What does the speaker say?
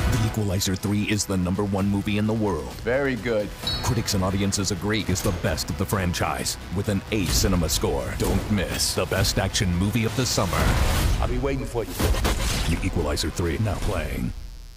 Equalizer 3 is the number one movie in the world. Very good. Critics and audiences agree it's the best of the franchise with an A CinemaScore. Don't miss the best action movie of the summer. I'll be waiting for you. The Equalizer 3 now playing.